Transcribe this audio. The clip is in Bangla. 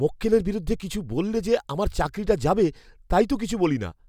মক্কেলের বিরুদ্ধে কিছু বললে যে আমার চাকরিটা যাবে, তাই তো কিছু বলি না।